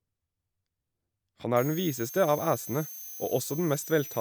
Han er den viseste av æsene og også den mest